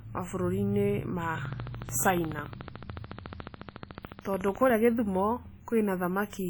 mabũrũri-inĩ ma China. Tondũ kũrĩa Gĩthũmo, kwĩna thamaki